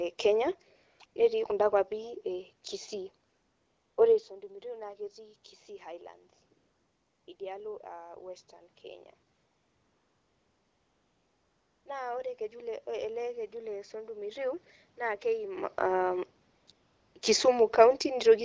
le kenya mnetii kunda kuapi e kisii ore sondu miriu naa ketii kisii highlands idialo western kenya naa ore keju le ele keju le sondu miriu naa keim uh kisumu county nitoki